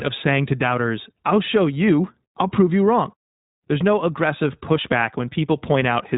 of saying to doubters, "I'll show you, I'll prove you wrong." There's no aggressive pushback when people point out his